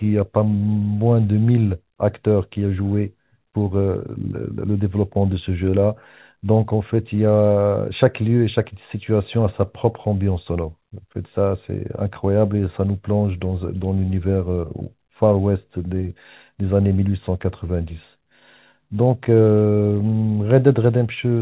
qu'il n'y a pas moins de 1000 acteurs qui ont joué pour euh, le, le développement de ce jeu-là. Donc, en fait, il y a chaque lieu et chaque situation a sa propre ambiance sonore. En fait, ça, c'est incroyable et ça nous plonge dans, dans l'univers euh, Far West des, des années 1890. Donc, euh, Red Dead Redemption,